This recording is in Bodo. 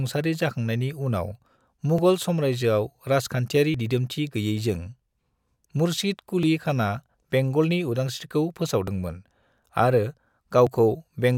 रुंसारि जाखांनायनि उनाव मुगल साम्रायजोआव राजखान्थियारि दिदोमथि गैयैजों, मुर्शीद कुली खाना बेंगलनि उदांस्रीखौ फोसावदोंमोन आरो गावखौ